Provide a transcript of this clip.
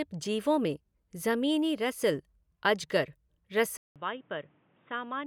जीवों में जमीनी रसेल अजगर, रसेल वाइपर, सामान्य